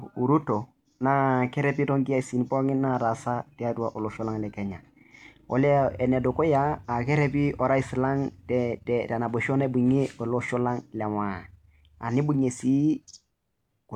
ruto naa kerepi to nkiasin pookin nataasa tiatua olosho lang kenya, dolita ene dukuya kerepi orais lang te te naboisho naibung'ie ele osho lang le maa, nibung'ie sii